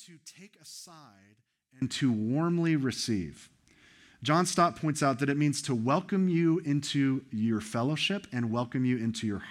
to take aside and to warmly receive. John Stott points out that it means to welcome you into your fellowship and welcome you into your